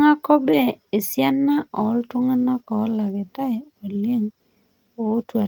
kobe esiana ollntung'ana oolakitai oleng' ootuata